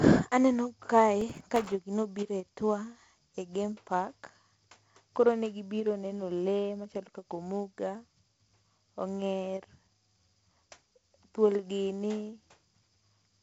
Aneno kae ka jogi ne obiro e tour e game park, koro ne gibiro neno lee machalo kaka omuga, ong’er, thuol gini,